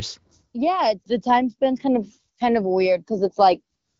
Yeah, it's, the time span's kind of kind of weird because it's like